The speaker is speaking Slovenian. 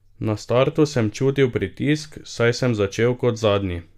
Na startu sem čutil pritisk, saj sem začel kot zadnji.